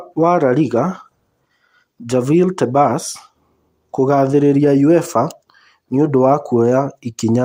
wa La Liga Javier Tebas kũgathĩrĩria UEFA nĩũndũ wa kuoya ikinya